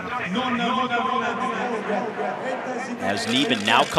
As Neben now